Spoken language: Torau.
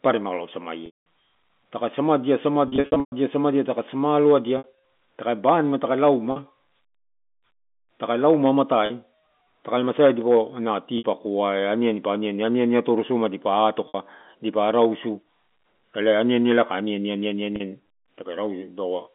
paparema kalo samaia. Taka samadia- samadia- samadia- samadia taka sama alodia, taka banima takae lauma taka lauma amtai, takalama saea, dipaua ina ti pa koai, aniani pa aniani, aniani atorosoma dipa atoka dipa arausu elae aniani elai kae aniani- aniani- aniani tepe rausu elai kaua